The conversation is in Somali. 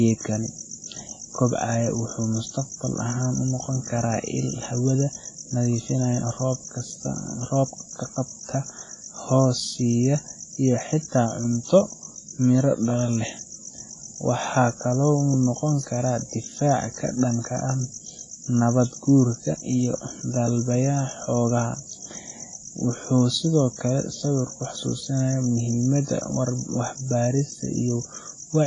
Geedkan kobcaya wuxuu mustaqbal ahaan noqon karaa il hawada nadiifiya, roobka qabta, hoos siiya, iyo xitaa cunto ama miraha laga helo. Waxaa kale oo uu noqon karaa difaac ka dhan ah nabaad guurka iyo dabaylaha xooggan. Wuxuu sidoo kale sawirku xasuusinayaa muhiimadda waxbarista iyo